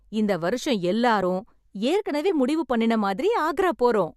இந்த வருஷம் எல்லாரும் ஏற்கனவே முடிவு பண்ணின மாதிரி ஆக்ரா போறோம்.